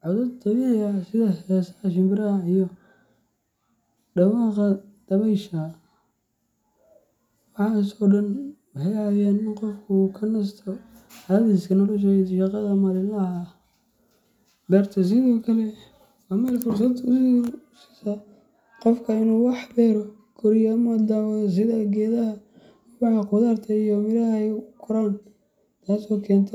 codad dabiici ah sida heesaha shimbiraha iyo dhawaqa dabaysha. Waxaas oo dhan waxay caawiyaan in qofku uu ka nasto cadaadiska nolosha iyo shaqada maalinlaha ah. Beertu sidoo kale waa meel fursad u siisa qofka in uu wax beero, koriyo ama daawado sida geedaha, ubaxa, khudaarta iyo miraha ay u koraan, taasoo keenta